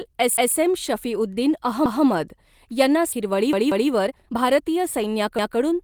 SM Shafiuddin Ahmed यांना हिरवळीवर भारतीय सैन्याकडून